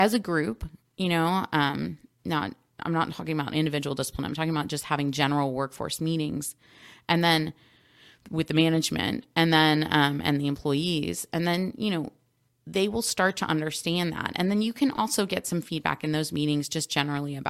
as a group, you know, um not I'm not talking about individual discipline. I'm talking about just having general workforce meetings. And then with the management and then um, and the employees and then you know they will start to understand that. And then you can also get some feedback in those meetings just generally